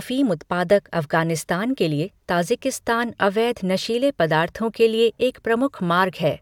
अफ़ीम उत्पादक अफगानिस्तान के लिए ताजिकिस्तान अवैध नशीले पदार्थों के लिए एक प्रमुख मार्ग है।